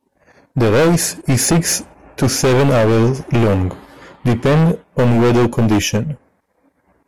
The race is six to seven hours long, depending on weather conditions.